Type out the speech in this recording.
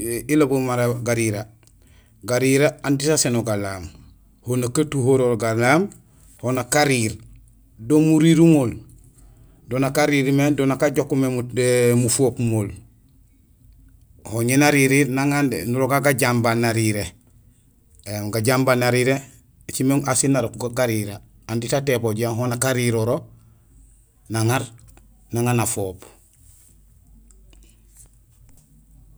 ilobul mara garira. Garrira aan diit asénool galaam. Ho nak utuhoro galaam, ho nak ariir; do murirumool, do nak ariir mé do nak ajook mé mufopumool. Ho ñé naririir nang aan nurogaal gajambaal nariré; éém gajambaal nariré écimé asiil narok go garira. Aan diit atépool jiyaŋool; ho nak ariroro, naŋaar, naŋa nafoop.